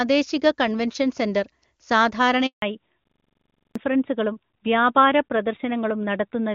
പ്രാദേശിക convention centre സാധാരണയായി കോൺഫറൻസുകളും വ്യാപാര പ്രദർശനങ്ങളും നടത്തുന്ന